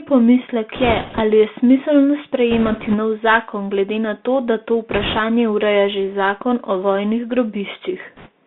pomislek je, ali je smiselno sprejemati nov zakon, glede na to, da to vprašanje ureja že zakon o vojnih grobiščih.